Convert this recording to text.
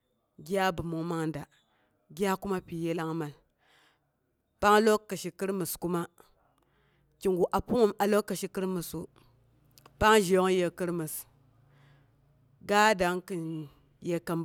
gyaa bromong man da gya kuma pi yillang mal. Pang lokaci krismus kuma ki gu a pung'um a lokaci krismusu, pang zheyongyəi krismus ga dang kin ye kam